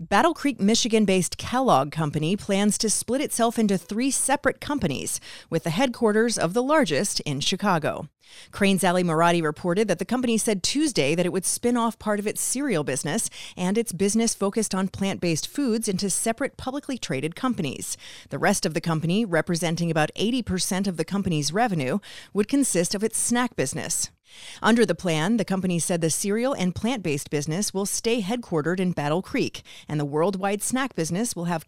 Battle Creek, Michigan based Kellogg Company plans to split itself into three separate companies, with the headquarters of the largest in Chicago. Crain's Ally Marotti reported that the company said Tuesday that it would spin off part of its cereal business and its business focused on plant based foods into separate publicly traded companies. The rest of the company, representing about 80% of the company's revenue, would consist of its snack business. Under the plan, the company said the cereal and plant based business will stay headquartered in Battle Creek, and the worldwide snack business will have